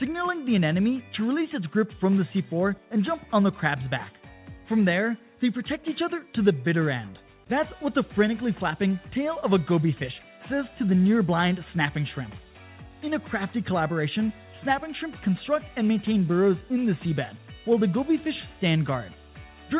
signaling the anemone to release its grip from the seafloor and jump on the crab's back. From there, they protect each other to the bitter end. That's what the frantically flapping tail of a goby fish says to the near blind snapping shrimp. In a crafty collaboration, snapping shrimp construct and maintain burrows in the seabed, while the goby fish stand guard. During